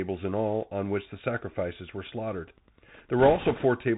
tables in all, on which the sacrifices were slaughtered. There were also four tables